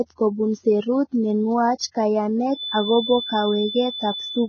kopun serut ne nuach kayanet akopo kaweket ab